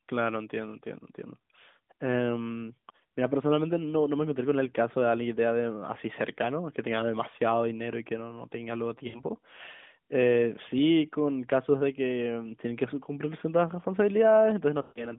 claro, entiendo, entiendo, entiendo. Em, mira, personalmente no, no me encontré con el caso de alguien que tenga de, así cercano, que tenga demasiado dinero y que no, no tenga luego tiempo. Eh, sí, con casos de que em, tienen que su- cumplir ciertas responsabilidades, entonces no